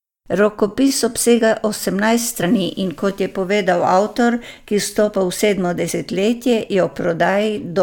Rokopis obsega osemnajst strani, in kot je povedal avtor, ki vstopa v sedmo desetletje, je o prodaji